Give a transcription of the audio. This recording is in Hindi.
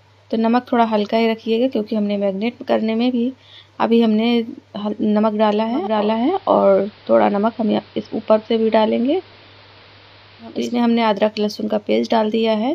तो नमक थोड़ा हल्का ही रखिएगा क्योंकि हमने मैगनेट करने में भी अभी हमने नमक डाला है और थोड़ा नमक हम इस ऊपर से भी डालेंगे तो इससे हम इसमें हमने अदरक लहसुन का पेस्ट डाल दिया है